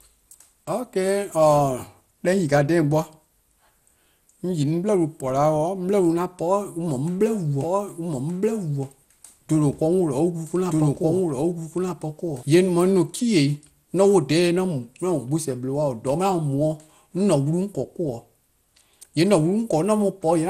Ok! :oror:, 'deh 'on yi-a dha :on bo, 'on yi 'on 'bli :wlu :po da. 'on 'bli-wlu: 'an po-a, 'on 'bli :wlu 'o. 'bluhba' :or :korn-a ken 'on 'wluh-dih-a or-: :korn wlu 'an po, 'de mor 'on se-ih change-ih, :mor 'on 'wluh dha :dha :daa 'on mu 'de gbuseh :bluhba ken dha 'o :dha an mu-a mu-' 'an-a' wlu 'on 'ble-a mo 'o, :yee' 'an-a' wlu 'on 'ble-a :mor 'an mu po 'o :yee'